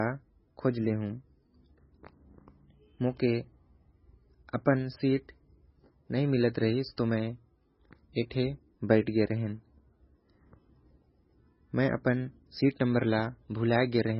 खोज लेहु मोके अपन सीट नहीं मिलत। रहिस ऐ ठे बैठ गए रहें मै अपन सीट नंबर भूला गए। रहें